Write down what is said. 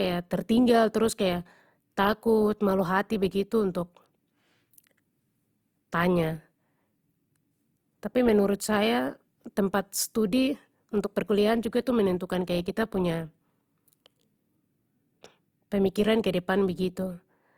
kaya tertinggal trus kaya takut malu hati begitu untuk tanya. Tapi menurut saya, tempat studi untuk perkuliahan juga menentukan kaya kita punya, pemikiran ke depan begitu,